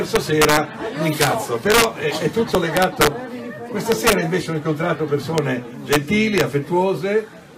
verso sera mi incazzo, però è, eh, è tutto legato. Questa sera invece ho incontrato persone gentili, affettuose,